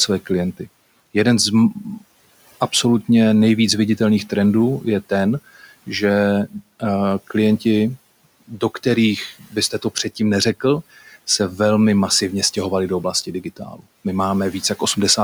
své klienty. Jeden z m- absolutně nejvíc viditelných trendů je ten, že uh, klienti, do kterých byste to předtím neřekl, se velmi masivně stěhovali do oblasti digitálu. My máme více jak 80